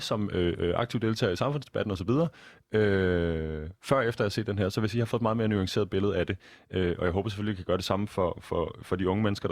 som øh, øh, aktiv deltager i samfundsdebatten osv., øh, før og efter at set den her, så vil jeg sige, at jeg har fået et meget mere nuanceret billede af det. Øh, og jeg håber selvfølgelig, at jeg kan gøre det samme for, for, for de unge mennesker, der